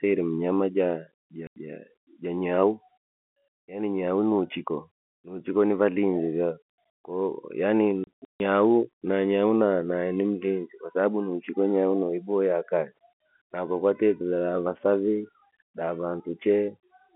wasire mnyama jaa- jaja janyau, yaani nyau nuuchiko, nuuchiko ni valinzi vya- koo yani nyau na nyau na- na ni mlinzi kwasababu nuu chiiko nyau no iboya yakazi, na ko kwatite na visavi na vantu chee.